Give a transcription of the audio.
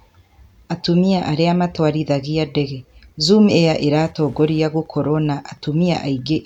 Atumia arĩa matwarithagia ndege: Zoom Air ĩratongoria gũkorũo na atumia aingĩ